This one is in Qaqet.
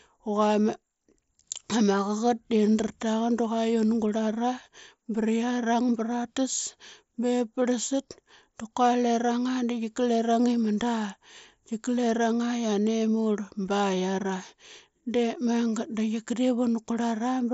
qua ama qaqat i ola rataqan da qua un gurlara ba rayiarang ba ratas bep parlsat. Da kua lareng aa detika lareng i manda. Tika lareng aa yiane murl bai yiare. Dep magat da tika diip una kurlana ba